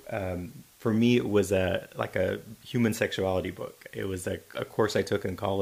um, for me, it was a like a human sexuality book. It was a, a course I took in college,